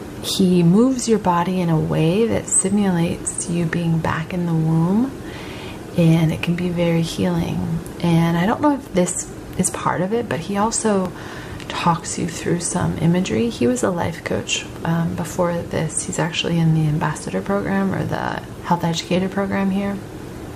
he moves your body in a way that simulates you being back in the womb and it can be very healing and i don't know if this is part of it but he also talks you through some imagery. He was a life coach um, before this. He's actually in the ambassador program or the health educator program here.